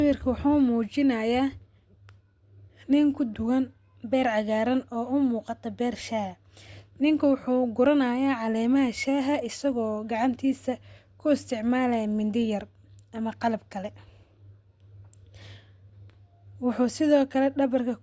Sawirka wuxu mujinaya nin kuduwaan beer cagaran oo umuqata beer shaa eeh. Nin wuxu gurunaya calemaha shaa eeh isago gacantisa ku isticmalaya mindi yar ama qalab kale. Wuxu sidho kale dawarka